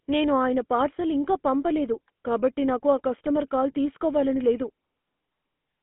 నేను ఆయన పార్సల్ ఇంకా పంపలేదు కాబట్టి నాకు ఆ కస్టమర్ కాల్ తీస్కోవాలని లేదు.